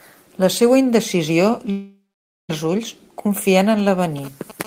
La seua indecisió els ulls, confiant en l'avenir.